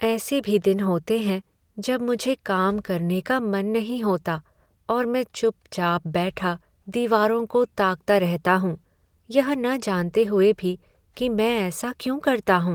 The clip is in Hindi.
ऐसे भी दिन होते हैं जब मुझे काम करने का मन नहीं होता और मैं चुपचाप बैठा दीवारों को ताकता रहता हूँ, यह न जानते हुए भी कि मैं ऐसा क्यों करता हूं।